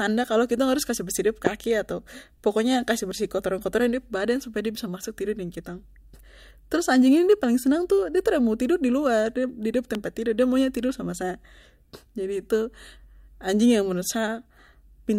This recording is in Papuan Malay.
tanda kalo kitong harus kas bersih dep kaki atau pokonya kasih bersih kotoran kotoran yang ada di de badan supaya de bisa masuk tidur deng kitong trus anjing ini de paling senang itu de tra mau tidur di luar di dep tempat tidur de maunya tidur sama saya jadi itu anjing yang menurut sa